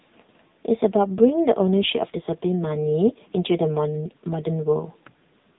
it's about bringing the ownership of disciplined money into the modern world